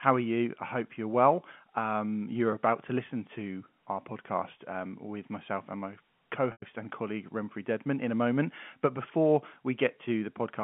How are you? I hope you're well. Um, you're about to listen to our podcast um, with myself and my co host and colleague, Remfry Dedman, in a moment. But before we get to the podcast